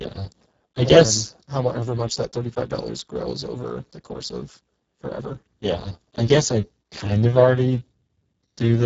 yeah, I guess however much that $35 grows over the course of forever. Yeah. I guess I kind of already do